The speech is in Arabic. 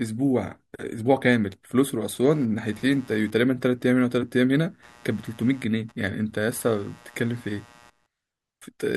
اسبوع اسبوع كامل في الاقصر واسوان الناحيتين ت- تقريبا ثلاث ايام هنا وثلاث ايام هنا كانت ب 300 جنيه يعني انت لسه بتتكلم في ايه في الت-